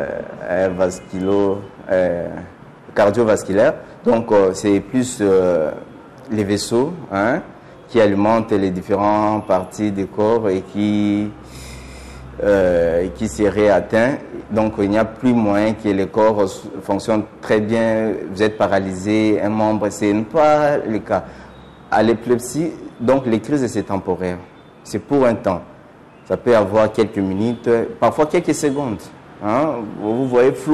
cardiovasculaire. Donc c'est plus les vaisseaux hein, qui alimentent les différentes parties du corps et qui euh, qui serait atteint. Donc il n'y a plus moyen que le corps fonctionne très bien, vous êtes paralysé, un membre, c'est n'est pas le cas. À l'épilepsie, donc les crises, c'est temporaire. C'est pour un temps. Ça peut avoir quelques minutes, parfois quelques secondes. Hein? Vous voyez flou